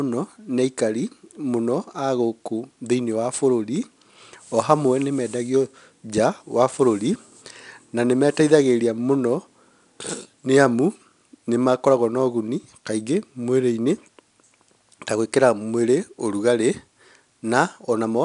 mũno nĩ aikarĩ mũno a gũũku thĩinĩ wa bũrũri ohamwe nĩmendagio njaa wa bũrũri na nĩmateithagĩrĩria mũno nĩamũ nĩmakoragwo na ũguni kaingĩ mwirĩ-inĩ ta gwĩkĩra mwĩrĩ ũrugarĩ na onamo